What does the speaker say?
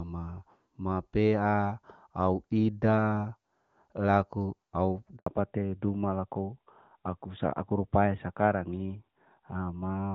mama ma pea au ida laku au dapate duma laku aku sa aku rupae sakarangi ama